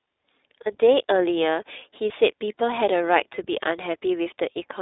a day earlier he said people had a right to be unhappy with the